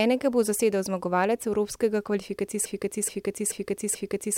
Enega bo zasedel zmagovalec evropskega kvalifikacijskega